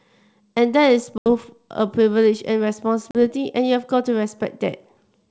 and that is both a privilege and a responsibility and you've got to respect that